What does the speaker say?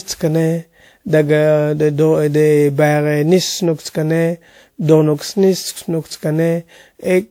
chniskane daga de ayaghe nis skunuk chkane dugh nuk chnis skunuk chane